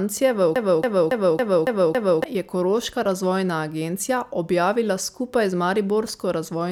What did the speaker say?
v je koroška razvojna agencija objavila skupaj z mariborsko razvojno